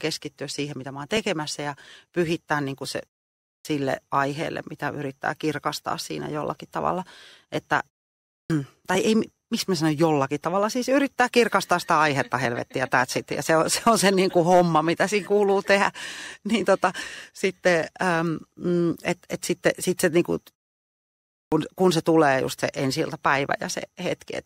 keskittyä siihen, mitä mä oon tekemässä ja pyhittää niin kuin se sille aiheelle, mitä yrittää kirkastaa siinä jollakin tavalla. Että, tai ei, miksi mä sanon jollakin tavalla, siis yrittää kirkastaa sitä aihetta helvettiä that's it. Ja se on se, on se niin kuin homma, mitä siinä kuuluu tehdä. Niin tota, sitten, ähm, mm, et, et sitten sit se niin kuin, kun, kun se tulee just se ensi päivä ja se hetki, et,